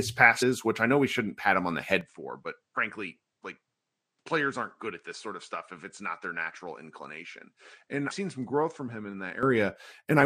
passes, which I know we shouldn't pat him on the head for, but frankly, like players aren't good at this sort of stuff if it's not their natural inclination. And seen some growth from him in that area, and I